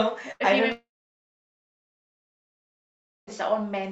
okay it's all